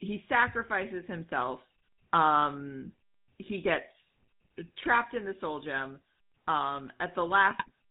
he sacrifices himself. Um, he gets trapped in the soul gem. Um, at the last